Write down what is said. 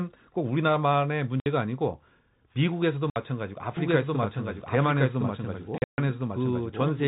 꼭 우리나라만의 문제가 아니고 미국에서도 마찬가지고 아프리카에서도 마찬가지고 대만에서도 마찬가지고 그 전